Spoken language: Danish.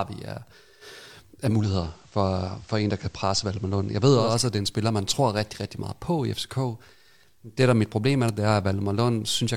vi af, af muligheder for, for en, der kan presse Valdemar Lund. Jeg ved også, at det er en spiller, man tror rigtig, rigtig meget på i FCK. Det, der er mit problem er, det er, at Valdemar Lund, synes jeg,